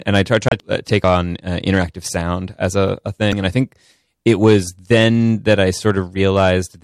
and I tried, tried to uh, take on uh, interactive sound as a, a thing. And I think it was then that I sort of realized